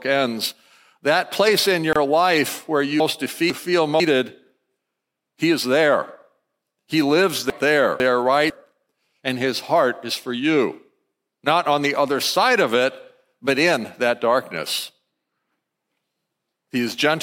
ends. That place in your life where you feel most defeated, He is there. He lives there, right there. And His heart is for you. Not on the other side of it, but in that darkness. He is gentle